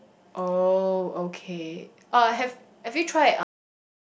oh okay uh have have you tried